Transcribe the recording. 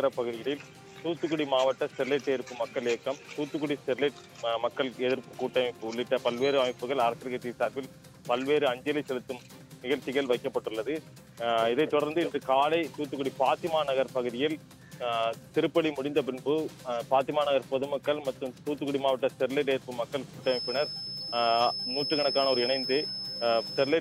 பகுதிகளில் தூத்துக்குடி மாவட்ட ஸ்டெர்லைட் எதிர்ப்பு மக்கள் இயக்கம் தூத்துக்குடி ஸ்டெர்லைட் மக்கள் எதிர்ப்பு கூட்டமைப்பு உள்ளிட்ட பல்வேறு அமைப்புகள் அரசியல் கட்சி சார்பில் பல்வேறு அஞ்சலி செலுத்தும் நிகழ்ச்சிகள் வைக்கப்பட்டுள்ளது இதைத் தொடர்ந்து இன்று காலை தூத்துக்குடி பாத்திமா நகர் பகுதியில் திருப்பலி முடிந்த பின்பு பாத்திமா நகர் பொதுமக்கள் மற்றும் தூத்துக்குடி மாவட்ட ஸ்டெர்லைட் ஏற்பு மக்கள் கூட்டமைப்பினர் நூற்றுக்கணக்கானோர் இணைந்து ஸ்டெர்லைட்